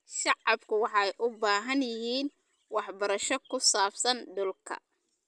Shacabku waxay u baahan yihiin waxbarasho ku saabsan dhulka.